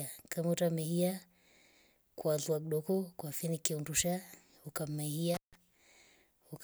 kama utamehia kwa luhukwa doko kwafunikia ndusha ukamehia.